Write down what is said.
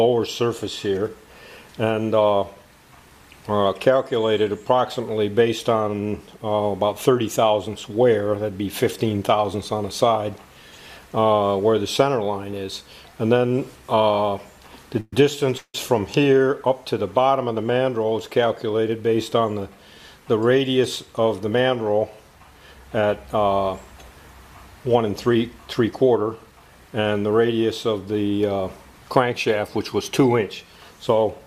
lower surface here and uh, uh, calculated approximately based on uh, about 30 thousandths wear. that'd be 15 thousandths on a side, uh, where the center line is. And then uh, the distance from here up to the bottom of the mandrel is calculated based on the, the radius of the mandrel at uh, one and three three quarter and the radius of the uh, crankshaft which was two inch so